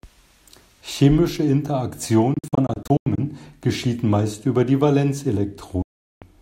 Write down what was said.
Chemische Interaktion von Atomen geschieht meist über die Valenzelektronen.